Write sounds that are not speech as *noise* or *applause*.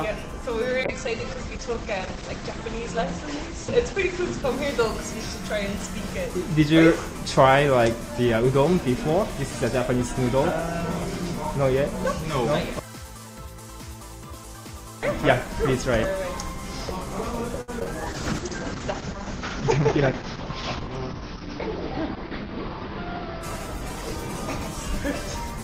Yeah. So we were really excited because we took um, like Japanese lessons. It's pretty cool to come here though because we should try and speak it. Did you try like the uh, udon before? This is a Japanese noodle. Uh, no yet? No. no. Yeah, please right. Dahma. *laughs* yeah.